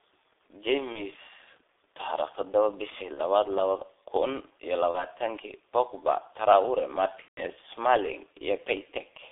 Jimce 07.02.2020: Pogba, Traore, Martinez, Smalling, Piatek